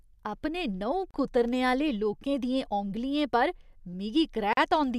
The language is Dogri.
अपने न्हुं कुतरने आह्‌ले लोकें दियें औंगलियें पर मिगी करैह्त औंदी